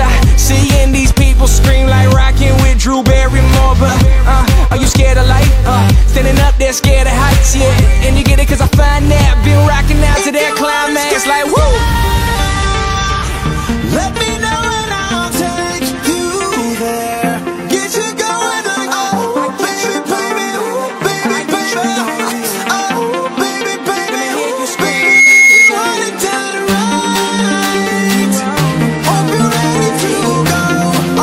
I in these people scream like rocking with Drew Barrymore But, uh, are you scared of life? Uh, standing up there scared of heights, yeah And you get it cause I find that Been rocking out to that climax like, woo!